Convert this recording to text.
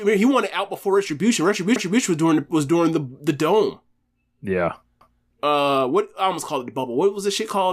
he wanted out before Retribution. Retribution was during was during the the dome. Yeah, uh what I almost called it the bubble. What was this shit called?